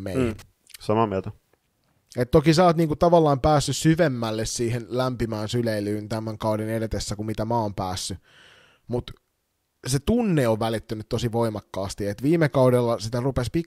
meihin. Mm. Samaa mieltä. Et toki sä oot niinku tavallaan päässyt syvemmälle siihen lämpimään syleilyyn tämän kauden edetessä kuin mitä mä oon päässyt. Mutta se tunne on välittynyt tosi voimakkaasti. Et viime kaudella sitä rupesi